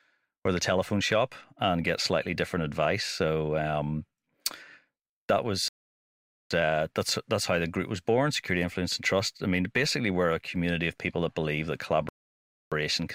or the telephone shop and get slightly different advice. So um, that was uh, that's that's how the group was born. Security, influence, and trust. I mean, basically, we're a community of people that believe that collaboration,